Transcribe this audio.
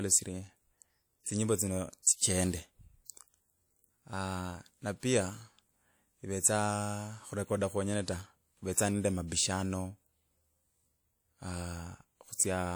ovakalusirye, tsinyimbo tsichende, aaah na pia ivetsa khurekoda khwonyene ta, khuvetsa nende mapishano as khutsya